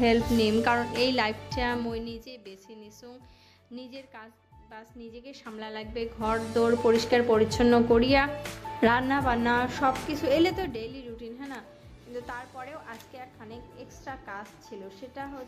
help নিম কারণ এই লাইফটা মই নিজে বেছে নিসুং নিজের কাজ বাস নিজেকে সামলা লাগবে ঘর দৌড় পরিষ্কার পরিচ্ছন্ন করিয়া রান্না বান্না সব কিছু এলে তো ডেইলি রুটিন হ্যাঁ না কিন্তু তারপরেও আজকে একখানে এক্সট্রা কাজ ছিল সেটা